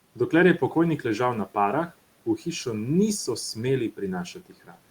Dokler je pokojnik ležal na parah, v hišo niso smeli prinašati hrane.